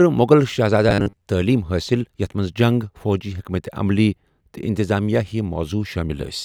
مغل شاہزادانہٕ تعلیٖم حٲصل یتھ منٛز جنگ، فوجی حکمت عملی تہٕ انتظامیہ ہیۍ موضوٗع شٲمِل ٲس۔